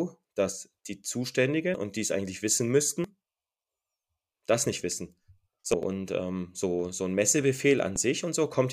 dass die Zuständigen und die es eigentlich wissen müssten, das nicht wissen. und ähm, so, so ein Messebefehl an sich und so kommt